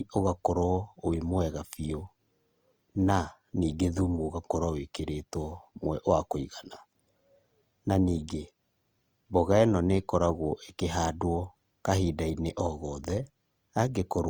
ũgakorwo wĩ mwega biũ, na ningĩ thumũ ũgakorwo wĩkĩrĩtwo wa kũigana. Na ningĩ mboga ĩno nĩkoragwo ĩkĩhandwo kahindainĩ o gothe, angĩkorwo